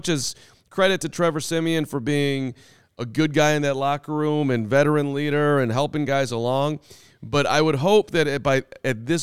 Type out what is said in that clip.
as credit to Trevor Siemian for being a good guy in that locker room and veteran leader and helping guys along, but I would hope that at, by at this